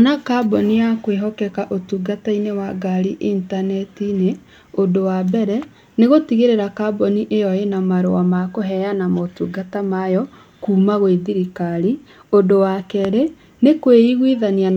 kambuni ya kwĩhokeka ũtungata-inĩ wa ngari intaneti-inĩ, ũndũ wa mbere, nĩ gũtigĩrĩra kambuni ĩyo ĩna marũa makũheana motungata mayo kuma gwĩ thirikari, ũndũ wa kerĩ nĩ kwĩiguithania